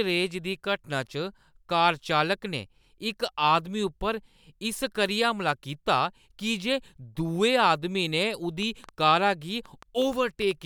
raise दी घटना च कार चालक ने इक आदमी उप्पर इस करियै हमला कीता की जे दुए आदमी ने उʼदी कारा गी ओवरटेक